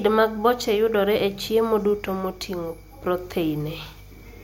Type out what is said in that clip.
mag boche yudore e chiemo duto moting'o protheine.